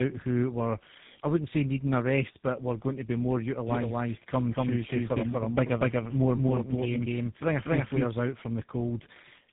out who were, I wouldn't say needing a rest, but were going to be more utilised come Tuesday for a bigger, more important game. Bring a few players out from the cold.